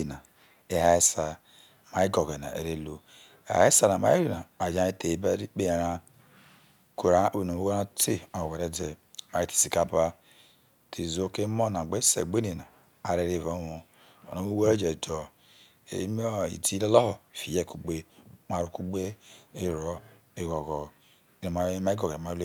na eha esa mai egoghene mare lu eha esa na mare lu na ma re ja ye the ebe koe era koware koware no ugho ra te oye were de mare the isi ka pa rid the iziwo ke emi na gbe ese gbe inu na a re re eva uwo eno iwi ugho are je de emi udi loloho fiho evao uwo je kugbe ma re kugbe ro evao ekwoto